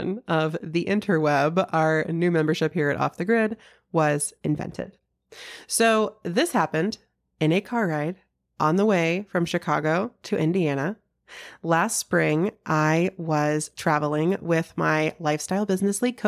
of the interweb, our new membership here at Off the Grid, was invented. So this happened in a car ride on the way from Chicago to Indiana. Last spring, I was traveling with my Lifestyle Business League co